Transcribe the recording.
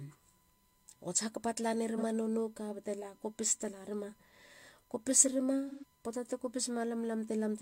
watch hakapa tala nerima nono ka bete la kopis talarima. kopis rima. poata ti kopis malam. lam te lam